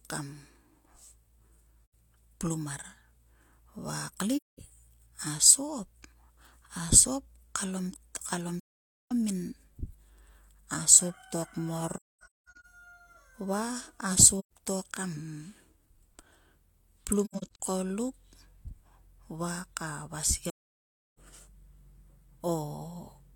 kam plum mar. Va kle a sop na sop kalo alomin a sop to kmorop va a sop to kam plum o tgoluk va vasgem o